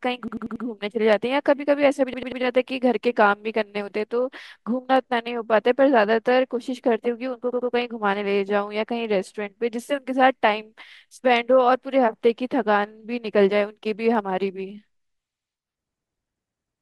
कहीं घूमने चले जाते हैं या कभी कभी ऐसा भी जाता है कि घर के काम भी करने होते हैं तो घूमना उतना नहीं हो पाता है, पर ज्यादातर कोशिश करती हूँ कि उनको कहीं घुमाने ले जाऊँ या कहीं रेस्टोरेंट पे जिससे उनके साथ टाइम स्पेंड हो और पूरे हफ्ते की थकान भी निकल जाए उनकी भी हमारी भी